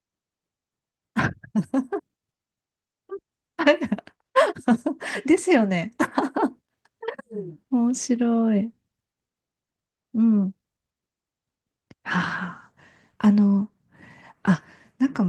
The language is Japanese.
ですよね。うん面白い。うん。ああ、あの、あ、なんか